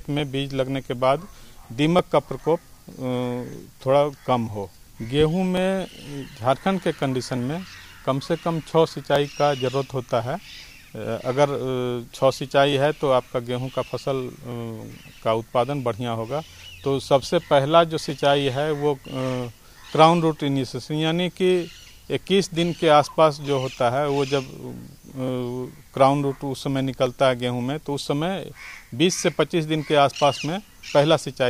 में बीज लगने के बाद दीमक का प्रकोप थोड़ा कम हो गेहूं में झारखंड के कंडीशन में कम से कम छः सिंचाई का ज़रूरत होता है अगर छः सिंचाई है तो आपका गेहूं का फसल का उत्पादन बढ़िया होगा तो सबसे पहला जो सिंचाई है वो क्राउन रूट इनिशिएशन यानी कि 21 दिन के आसपास जो होता है वो जब क्राउन रूट उस समय निकलता है गेहूं में तो उस समय 20 से 25 दिन के आसपास में पहला सिंचाई